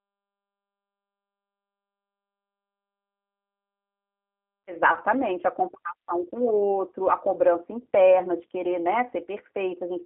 Exatamente, a comparação com o outro, a cobrança interna de querer, né, ser perfeita, a gente